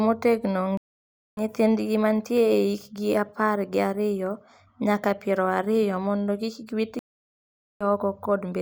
motegno nyithindgi mantie e hikgi apar gi ariyo nyaka piero ariyo mondo kik witgi oko kod